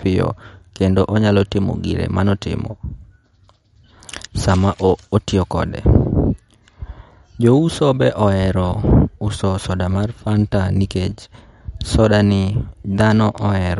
piyo kendo onyalo timo gire mano otimo, sama otiyo kode, jouso be ohero uso soda mar fanta nikech sodani thano ohero,